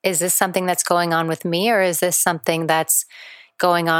is this something that's going on with me or is this something that's going on